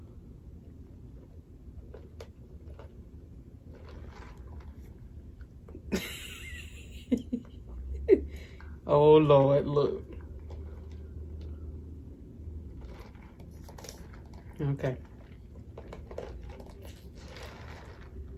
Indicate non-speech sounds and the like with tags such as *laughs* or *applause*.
*laughs* oh, Lord, look. Okay.